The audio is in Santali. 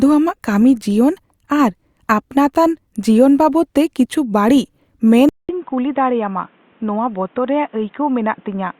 ᱫᱚ ᱟᱢᱟᱜ ᱠᱟᱹᱢᱤ ᱡᱤᱭᱚᱱ ᱟᱨ ᱟᱹᱯᱱᱟᱹᱛᱟᱱ ᱡᱤᱭᱚᱱ ᱵᱟᱵᱚᱫᱛᱮ ᱠᱤᱪᱷᱩ ᱵᱟᱹᱲᱤᱡ ᱢᱮᱱ ᱥᱮᱧ ᱠᱩᱞᱤ ᱫᱟᱲᱮᱭᱟᱢᱟ ᱱᱚᱶᱟ ᱵᱚᱛᱚᱨ ᱨᱮᱭᱟᱜ ᱟᱹᱭᱠᱟᱹᱣ ᱢᱮᱱᱟᱜ ᱛᱤᱧᱟ ᱾